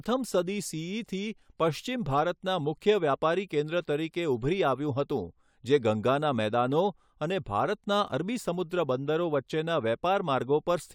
પ્રથમ સદી સીઈથી પશ્ચિમ ભારતના મુખ્ય વ્યાપારી કેન્દ્ર તરીકે ઉભરી આવ્યું હતું, જે ગંગાના મેદાનો અને ભારતના અરબી સમુદ્ર બંદરો વચ્ચેના વેપાર માર્ગો પર